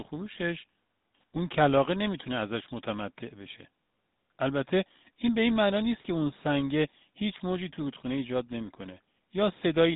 خروشش اون کلاقه نمیتونه ازش متمتع بشه. البته این به این معنا نیست که اون سنگه هیچ موجی تو رودخونه ایجاد نمیکنه یا صدایی